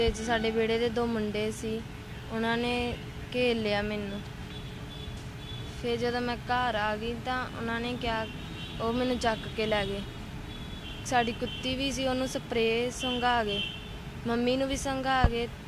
'ਚ ਸਾਡੇ ਵੇੜੇ ਦੇ ਦੋ ਮੁੰਡੇ ਸੀ ਉਹਨਾਂ ਨੇ ਘੇਰ ਲਿਆ ਮੈਨੂੰ ਫੇ ਜਦੋਂ ਮੈਂ ਘਰ ਆ ਗਈ ਤਾਂ ਉਹਨਾਂ ਨੇ ਕਿਹਾ ਉਹ ਮੈਨੂੰ ਚੱਕ ਕੇ ਲੈ ਗਏ ਸਾਡੀ ਕੁੱਤੀ ਵੀ ਸੀ ਉਹਨੂੰ ਸਪਰੇ ਸੰਘਾ ਗਏ ਮੰਮੀ ਨੂੰ ਵੀ ਸੰਘਾ ਗਏ